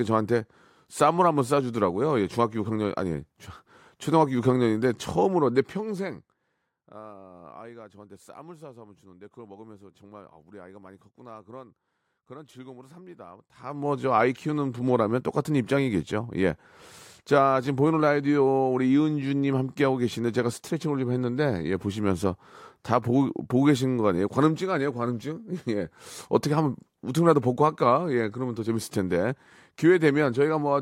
저한테 쌈을 한번 싸주더라고요. 예, 중학교 6학년, 아니, 초등학교 6학년인데 처음으로 내 평생, 아, 아이가 저한테 쌈을 싸서 한번 주는데 그걸 먹으면서 정말, 아, 우리 아이가 많이 컸구나. 그런, 그런 즐거움으로 삽니다. 다뭐저 아이 키우는 부모라면 똑같은 입장이겠죠. 예. 자, 지금 보이는 라디오 우리 이은주님 함께하고 계시는데 제가 스트레칭을 좀 했는데, 예, 보시면서 다 보고, 보고 계신 거 아니에요? 관음증 아니에요? 관음증? 예. 어떻게 하면 우퉁이라도 벗고 할까? 예, 그러면 더 재밌을 텐데. 기회 되면 저희가 뭐